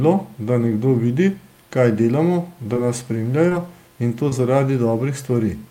da nekdo vidi, kaj delamo, da nas spremljajo, in to zaradi dobrih stvari.